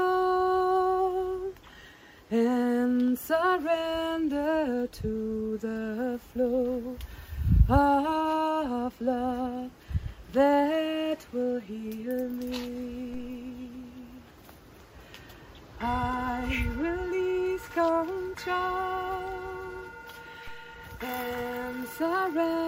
control and surrender to the flow of love that will heal me. I release control and